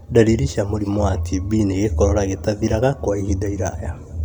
Dariri cia mũrimũ wa TB nĩ gĩkorora gĩtathiraga kwa ihinda iraya,